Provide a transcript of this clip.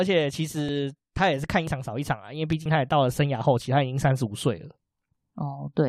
而且其实他也是看一场少一场啊，因为毕竟他也到了生涯后期，他已经三十五岁了。哦，对